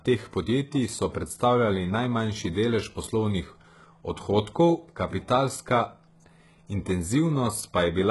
teh podjetij so predstavljali najmanjši delež poslovnih odhodkov, kapitalska intenzivnost pa je bila